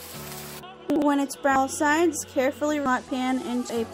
When it's browned all sides, carefully hot pan into a